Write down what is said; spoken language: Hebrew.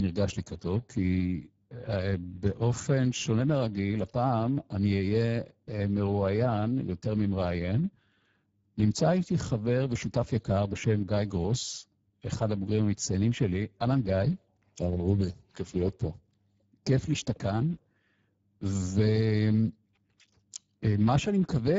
נרגש לקראתו, כי אה, באופן שונה מרגיל, הפעם אני אהיה אה, מרואיין יותר ממראיין. נמצא איתי חבר ושותף יקר בשם גיא גרוס, אחד הבוגרים המצטיינים שלי. אהלן גיא. אהלן רובי, כיף להיות פה. כיף להשתכן, ומה שאני מקווה